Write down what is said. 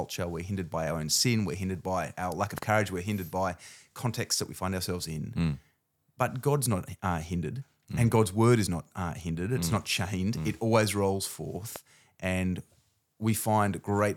culture, we're hindered by our own sin, we're hindered by our lack of courage, we're hindered by contexts that we find ourselves in. Mm. But God's not uh, hindered, mm. and God's word is not uh, hindered, it's mm. not chained, hmm. it always rolls forth. And we find great